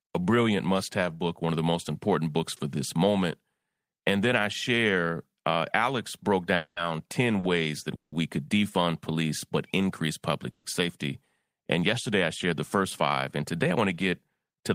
a brilliant must have book, one of the most important books for this moment. And then I share uh, Alex broke down 10 ways that we could defund police but increase public safety. And yesterday I shared the first five, and today I want to get to